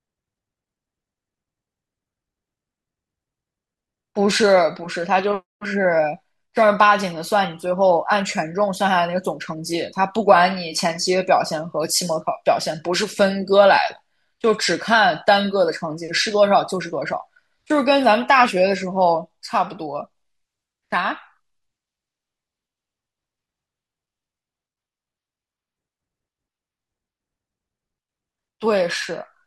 不是不是，他就是正儿八经的算你最后按权重算下来那个总成绩，他不管你前期的表现和期末考表现，不是分割来的，就只看单个的成绩是多少就是多少，就是跟咱们大学的时候差不多。啥？对，是。